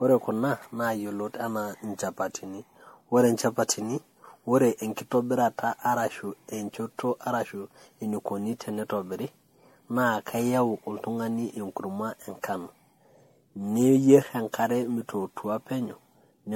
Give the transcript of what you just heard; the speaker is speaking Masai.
Ore kuna na iyiolot ena inchapatini, ore inchapatin enkitobirata, arashu enchoto ashu enaikoni tenitobiri, na keyau oltungani enkurma enkano, niyier enkare mitotua penyo